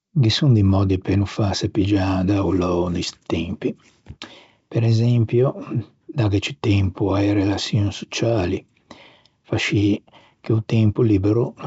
Ghe son di mòddi pe no fâse piggiâ da-o lou de sti tempi. Presempio, dâghe ciù tempo a-e relaçioin sociali, fa scì che o tempo libero no